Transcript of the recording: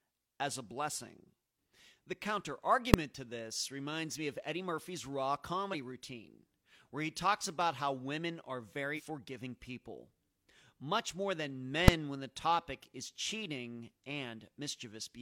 as a blessing. The counter argument to this reminds me of Eddie Murphy's raw comedy routine, where he talks about how women are very forgiving people, much more than men when the topic is cheating and mischievous